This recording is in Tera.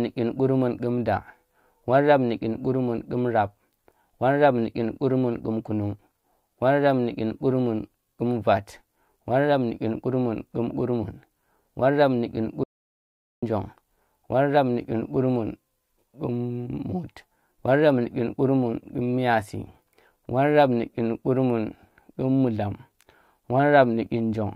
nu dyin kurmun ƙum da, won rab nu dyin kurmun kum rab, won ra nu dyin kurmun kum kunnung, won rab nu dyin kurmun kum vat, won rab nu dyin kurmun kum kurmun, won rab nu dyin kurmun njong, won rab nu yin kurmun ƙum mut won rab nu dyin kurmun kum miyasi, won rab nu dyin kurmun ƙum mudlam, won rab nu dyin njong,